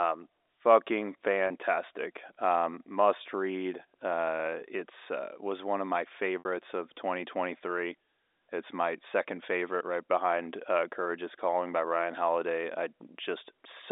Um, fucking fantastic. Um, must read. Uh, it's uh, was one of my favorites of 2023. It's my second favorite, right behind uh, Calling by Ryan Holiday. I just such